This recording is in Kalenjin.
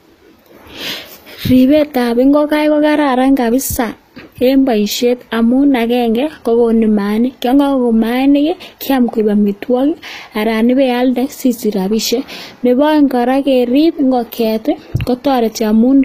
Ribetab ingogaik ko kararan kabisa en boishet amun agenge ko; konu mainik, yon kogogon mainik ii kyam koik amitwogik anan ibealde si sich rabisheck. Ne bo oeng' kora, kerib ingongyet ii kotoreti amun